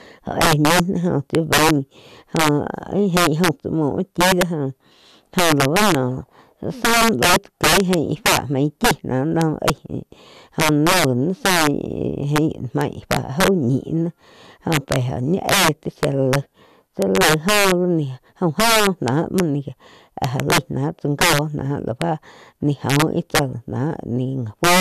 Jóh éh ñi náh jóh tsi baín jó ih jain jaum tsá muo úh chi dó jo, jo lau noh ze muo laig tsá kieg íh jain fa main chí náh noh aíg jóh noh gi ni sein íh gain mái íh fá jau ñih jo pe óh ñi éh shía la laig ti laig óh gi jaáum, jaáum joh náh áh lái náh tsá joh lá báh ni góh íh tsá láh náh fu